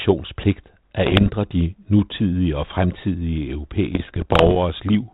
pligt at ændre de nutidige og fremtidige europæiske borgers liv